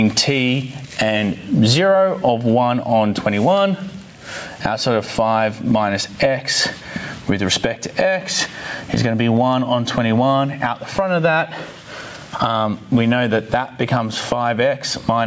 t and 0 of 1 on 21 outside of 5 minus x with respect to x is going to be 1 on 21 out the front of that um, we know that that becomes 5x